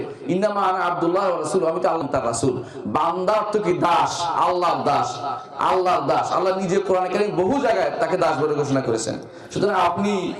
ইন্দামা আর আবদুল্লাহ রসুল আমি তো আল্লাহর তার রাসুল বান্দা অর্থ কি দাস আল্লাহর দাস আল্লাহর দাস আল্লাহ নিজে কোরআন কারিম বহু জায়গায় তাকে দাস বলে ঘোষণা করেছেন সুতরাং আপনি